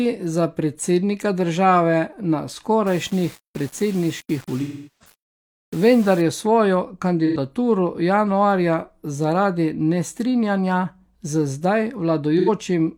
za predsednika države na skorajšnjih predsedniških vendar je svojo kandidaturo januarja zaradi nestrinjanja z zdaj vladajočim